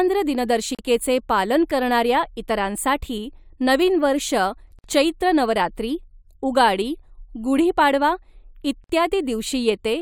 चांद्र दिनदर्शिकेचे पालन करणाऱ्या इतरांसाठी, नवीन वर्ष चैत्र नवरात्री, उगाडी, गुढीपाडवा इत्यादीं दिवशी येते,